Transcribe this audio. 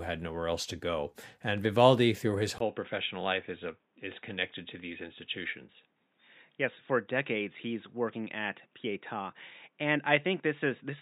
had nowhere else to go. And Vivaldi, through his whole professional life, is a is connected to these institutions yes, for decades he's working at Pietà. And I think this is this